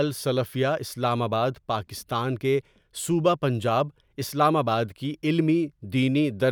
السلفیہ Islamabad Pakistan کے صوبہ Punjab Islamabad کی علمی دینی درس